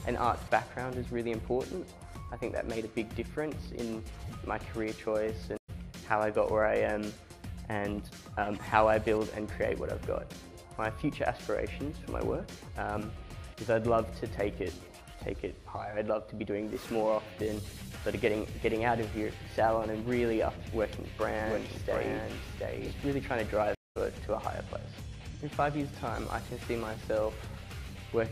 an arts background is really important. I think that made a big difference in my career choice and how I got where I am and um, how I build and create what I've got. My future aspirations for my work um, is I'd love to take it take it higher. I'd love to be doing this more often, sort of getting, getting out of your salon and really up working brand, stage, just really trying to drive to a, to a higher place. In five years' time, I can see myself working